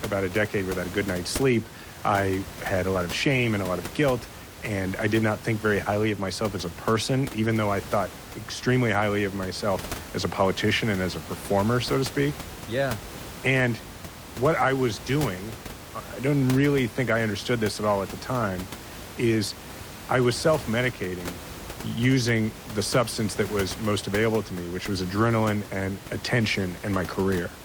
about a decade without a good night's sleep. I had a lot of shame and a lot of guilt. And I did not think very highly of myself as a person, even though I thought extremely highly of myself as a politician and as a performer, so to speak. Yeah. And what I was doing, I don't really think I understood this at all at the time, is I was self medicating using the substance that was most available to me, which was adrenaline and attention and my career.